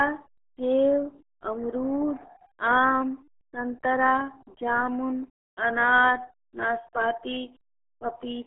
सेब, अमरुद, आम, संतरा, जामुन, अनार, नासपाती, पपीता,